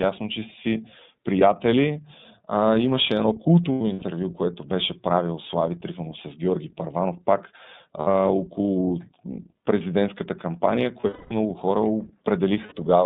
ясно, че си приятели. А, имаше едно култово интервю, което беше правил Слави Трифонов с Георги Парванов, пак а, около президентската кампания, което много хора определиха тогава